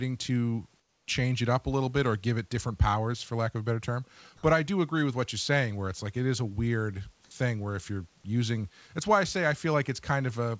to change it up a little bit or give it different powers for lack of a better term but i do agree with what you're saying where it's like it is a weird thing where if you're using that's why i say i feel like it's kind of a